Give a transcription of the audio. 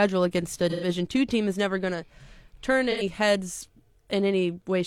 schedule against a Division two team is never gonna turn any heads in any way